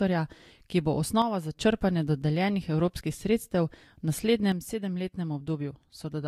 ki bo osnova za črpanje dodeljenih evropskih sredstev v naslednjem sedemletnem obdobju, so